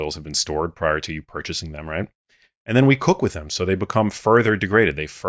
oils have been stored prior to you purchasing them, right? And then we cook with them. So they become further degraded, they